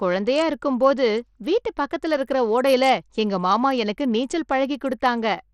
குழந்தையா இருக்கும்போது வீட்டு பக்கத்துல இருக்க ஓடையில எங்க மாமா எனக்கு நீச்சல் பழகி கொடுத்தாங்க.